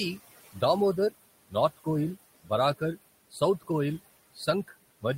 Damodar, north Koel, Barakar, south Koel, Sankh